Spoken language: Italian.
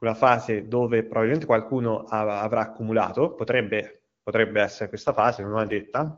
quella fase dove probabilmente qualcuno av- avrà accumulato, potrebbe, potrebbe, essere questa fase, non è detta,